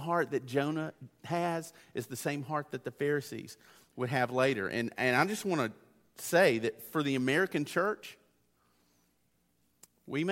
heart that Jonah has is the same heart that the Pharisees would have later. And, and I just want to say that for the American church, we